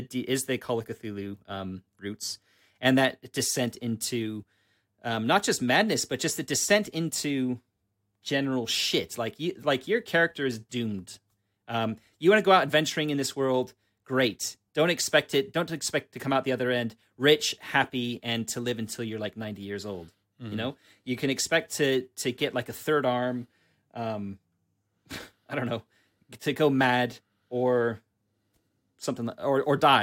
is the Call of Cthulhu um, roots and that descent into um, not just madness, but just the descent into general shit. Like you, like your character is doomed. Um, you want to go out adventuring in this world? Great. Don't expect it. Don't expect to come out the other end rich, happy, and to live until you're like 90 years old. Mm-hmm. You know, you can expect to to get like a third arm um, I don't know, to go mad or something or or die